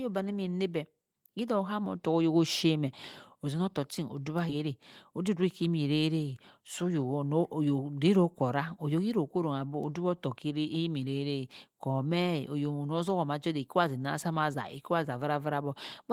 oyobani mmine bhe yiddoh ohamo ottoh oyoh o she̩me̩ ozini ottoh yin odua rey rey okoh rah boh oduo otto hey emin eray ray koh meh oyoh onozoho manasa kowazim kah mah za ikowazi avara avara boeh but